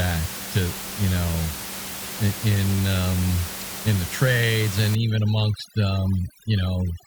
to, you know, in um, in the trades and even amongst um, you know